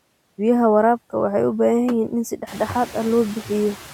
Biyaha waraabka waxay u baahan yihiin in si dhexdhexaad ah loo bixiyo.